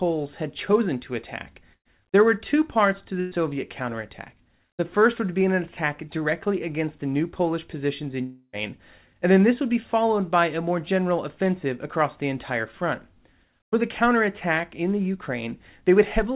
Poles had chosen to attack. There were two parts to the Soviet counterattack. The first would be an attack directly against the new Polish positions in Ukraine, and then this would be followed by a more general offensive across the entire front. For the counterattack in the Ukraine, they would heavily